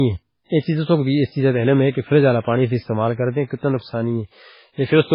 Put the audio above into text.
ہی ہے۔ اس چیز دا سوک بھی، اس چیز دا تھائیم ہے کہ فریج ہے جہاں پانی استعمال کرتے ہیں، کتھے نقصان ہی ہے۔ فیر اس تو